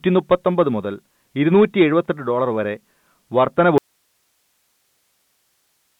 മുപ്പത്തൊമ്പത് മുതൽ ഇരുന്നൂറ്റി എഴുപത്തെട്ട് ഡോളർ വരെ വർധനവുണ്ടാകാമെന്ന്